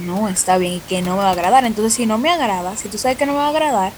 no está bien y que no me va a agradar. Entonces, si no me agrada, si tú sabes que no me va a agradar,